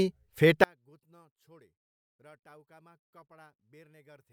फेटा गुत्न छोडे र टाउकामा कपडा बेर्ने गर्थे।